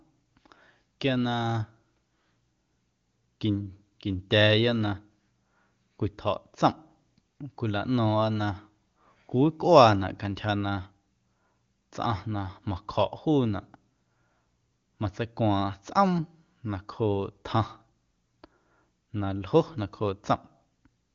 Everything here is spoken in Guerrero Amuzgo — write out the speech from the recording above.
quia na qui quindya̱a̱ya na cwitjo̱ꞌ tsomꞌ cwilaꞌno̱o̱ⁿꞌa na cwiwicꞌuaanaꞌ cantyja na tsꞌaⁿ na macjo̱ꞌ juunaꞌ matseicuaaⁿꞌaⁿ tsꞌoom nacjooꞌ tjaⁿ na ljo nacjooꞌ tsomꞌ